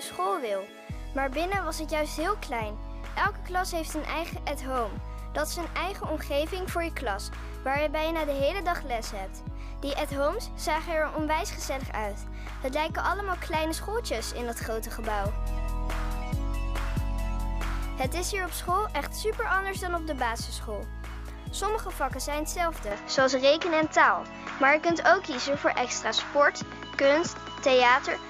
school wil. Maar binnen was het juist heel klein. Elke klas heeft een eigen at home. Dat is een eigen omgeving voor je klas, waar je bijna de hele dag les hebt. Die at homes zagen er onwijs gezellig uit. Het lijken allemaal kleine schooltjes in dat grote gebouw. Het is hier op school echt super anders dan op de basisschool. Sommige vakken zijn hetzelfde, zoals rekenen en taal. Maar je kunt ook kiezen voor extra sport, kunst, theater,